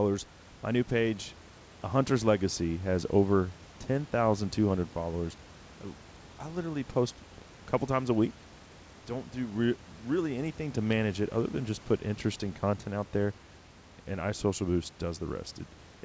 colors. My new page, A Hunter's Legacy, has over 10,200 followers. I, I, literally post a couple times a week. Don't do re- really anything to manage it other than just put interesting content out there. And iSocial Boost does the rest. It,